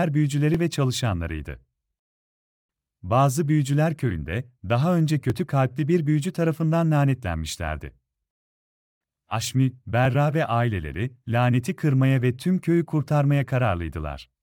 büyücüleri ve çalışanlarıydı. Bazı büyücüler köyünde daha önce kötü kalpli bir büyücü tarafından lanetlenmişlerdi. Aşmi, Berra ve aileleri laneti kırmaya ve tüm köyü kurtarmaya kararlıydılar.